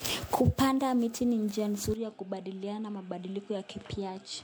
Kupanda miti ni njia nzuri ya kukabiliana na mabadiliko ya tabianchi.